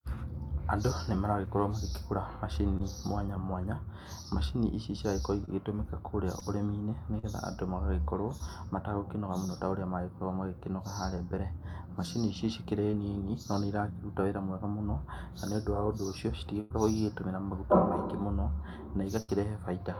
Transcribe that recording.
Andũ nĩmaragĩkorwo makĩgũra macini mwanya mwanya, macini ici ciagĩkorwo cigĩtũmĩka kũrĩa ũrĩmi-inĩ nĩ getha andũ magagĩkorwo matagũkĩnoga mũno ta ũrĩa magĩkoragwo makĩnoga harĩa mbere. macini ici cikĩrĩ nini no nĩ irakĩruta wĩra mwega mũno nĩ ũndũ ũcio citikoragwo igĩtũmĩra maguta maingĩ mũno na igakĩrehe bainda